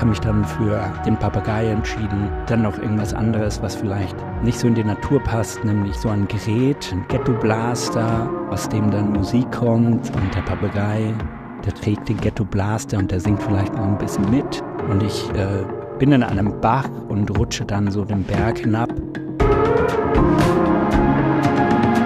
habe mich dann für den Papagei entschieden. Dann noch irgendwas anderes, was vielleicht nicht so in die Natur passt, nämlich so ein Gerät, ein Ghetto-Blaster, aus dem dann Musik kommt und der Papagei, der trägt den Ghetto-Blaster und der singt vielleicht noch ein bisschen mit. Und ich äh, bin in einem Bach und rutsche dann so den Berg hinab